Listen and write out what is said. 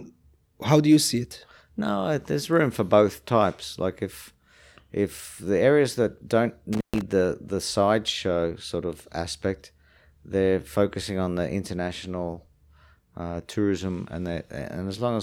how do you see it? No, there's room for both types. Like if if the areas that don't need the the sideshow sort of aspect, they're focusing on the international uh, tourism, and they and as long